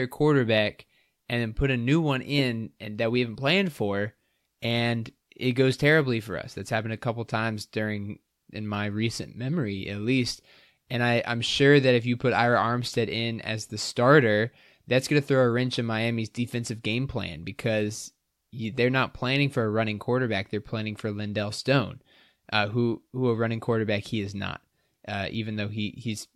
quarterback, and then put a new one in and that we haven't planned for, and it goes terribly for us. That's happened a couple times during in my recent memory, at least. And I, I'm sure that if you put Ira Armstead in as the starter, that's going to throw a wrench in Miami's defensive game plan because you, they're not planning for a running quarterback. They're planning for Lindell Stone, uh, who who a running quarterback he is not. Uh, even though he he's